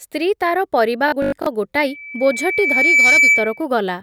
ସ୍ତ୍ରୀ ତା'ର ପରିବାଗୁଡ଼ିକ ଗୋଟାଇ ବୋଝଟି ଧରି ଘର ଭିତରକୁ ଗଲା ।